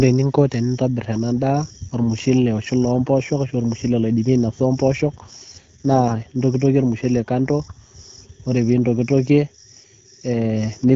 Ore eninko tenintobir ena daa, ormushele oshula omopoosho, ashu ormushele oidimi ainasa ompoosho, naa intokitokie ormushele kando, ore pintokitokie, eh